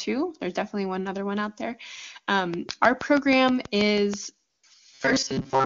two. There's definitely one other one out there. Um, our program is first and